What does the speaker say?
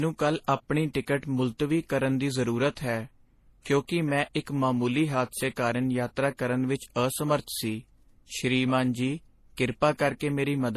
ਕੱਲ੍ਹ ਆਪਣੀ ਟਿਕਟ ਮੁਲਤਵੀ ਕਰਨ ਦੀ ਜ਼ਰੂਰਤ ਹੈ ਕਿਉਂਕਿ ਮੈਂ ਇੱਕ ਮਾਮੂਲੀ ਹਾਦਸੇ ਕਾਰਨ ਯਾਤਰਾ ਕਰਨ ਵਿੱਚ ਅਸਮਰੱਥ ਸੀ। ਸ੍ਰੀਮਾਨ ਜੀ, ਕਿਰਪਾ ਕਰਕੇ ਮੇਰੀ ਮਦਦ